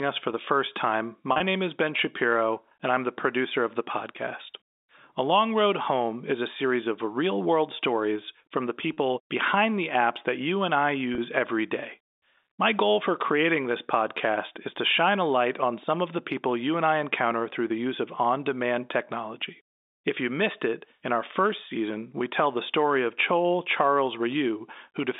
us for the first time, my name is Ben Shapiro, and I'm the producer of the podcast. A Long Road Home is a series of real world stories from the people behind the apps that you and I use every day. My goal for creating this podcast is to shine a light on some of the people you and I encounter through the use of on demand technology. If you missed it, in our first season, we tell the story of Chol Charles Ryu, who